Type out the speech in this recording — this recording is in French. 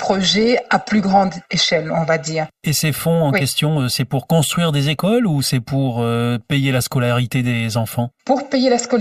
projet à plus grande échelle, on va dire. Et ces fonds en question, euh, c'est pour construire des écoles ou c'est pour euh, payer la scolarité des enfants pour payer la